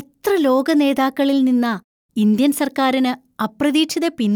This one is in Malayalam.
എത്ര ലോക നേതാക്കളിൽ നിന്നാ ഇന്ത്യൻ സർക്കാരിന് അപ്രതീക്ഷിത